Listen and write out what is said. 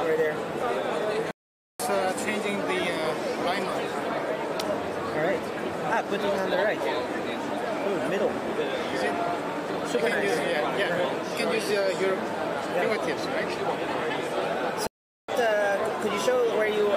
right there? Uh, just uh, changing the uh, line All right. Ah, put it on the right. Ooh, middle. Is it? Super nice. Use, yeah, yeah. You can use uh, your derivatives, yeah. right? So uh, could you show where you